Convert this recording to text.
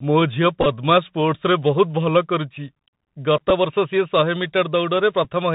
ମୋ ଝିଅ ପଦ୍ମା ସ୍ପୋର୍ଟସ୍‌ରେ ବହୁତ ଭଲ କରୁଚି । ଗତ ବର୍ଷ ସିଏ ୧୦୦ ମିଟର ଦୌଡ଼ରେ ପ୍ରଥମ